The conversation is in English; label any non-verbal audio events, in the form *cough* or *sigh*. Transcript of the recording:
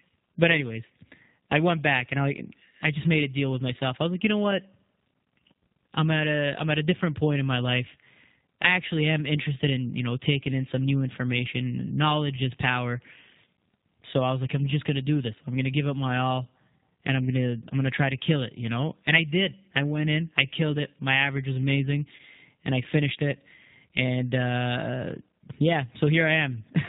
But anyways, I went back and I I just made a deal with myself. I was like, you know what? I'm at a I'm at a different point in my life. I actually am interested in, you know, taking in some new information. Knowledge is power. So I was like, I'm just gonna do this. I'm gonna give it my all and I'm gonna I'm gonna try to kill it, you know? And I did. I went in, I killed it, my average was amazing, and I finished it. And uh yeah, so here I am. *laughs*